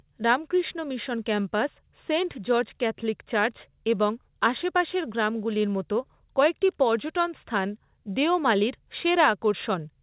Ramakrishna Mission campus, Saint George Catholic church এবং আশেপাশের গ্রামগুলির মতো কয়েকটি পর্যটন স্থান দেওমালির সেরা আকর্ষণ।